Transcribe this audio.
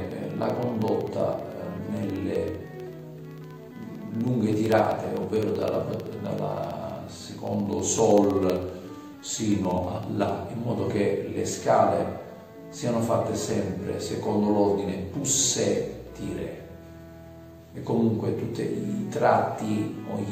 eh, la condotta nelle lunghe tirate, ovvero dalla, dalla secondo sol sino a là, in modo che le scale siano fatte sempre secondo l'ordine pussetire e comunque tutti i tratti o gli